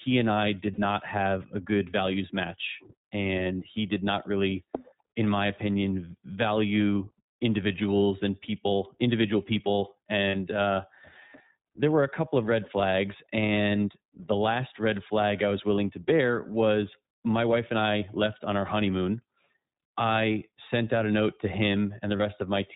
he and I did not have a good values match, and he did not really in my opinion, value individuals and people, individual people. And uh, there were a couple of red flags. And the last red flag I was willing to bear was my wife and I left on our honeymoon. I sent out a note to him and the rest of my